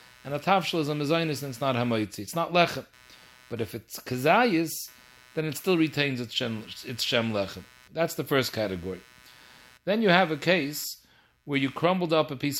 and a tavshel is a mezainis and it's not hamayitzi. It's not lechem. But if it's kazayis, then it still retains its shem, its shem lechem. That's the first category. Then you have a case where you crumbled up a piece